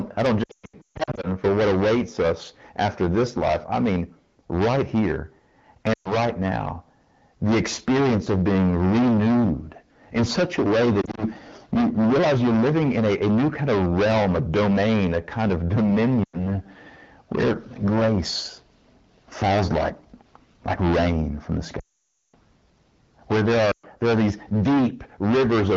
I don't just mean heaven for what awaits us after this life. I mean right here and right now. The experience of being renewed in such a way that you, you realize you're living in a, a new kind of realm, a domain, a kind of dominion where grace falls like, like rain from the sky where there are, there are these deep rivers